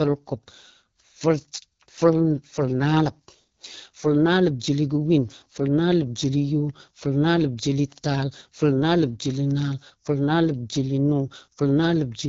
təlkʊb, fʊlfʊl- fʊlnaaləb, fʊlnaaləb jeligɔ win, fʊlnaaləb jeli yo fʊlnaaləb jeli taal, fʊlnaaləb jeli naal, fʊlnaaləb jeli nʊ, fʊlnaaləb